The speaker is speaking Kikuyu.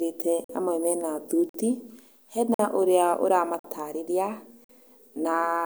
mekerete, amwe mena thũti, hena ũrĩa ũramatareria, na